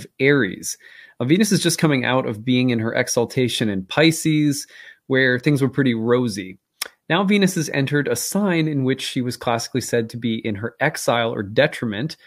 Aries. Uh, Venus is just coming out of being in her exaltation in Pisces, where things were pretty rosy. Now Venus has entered a sign in which she was classically said to be in her exile or detriment.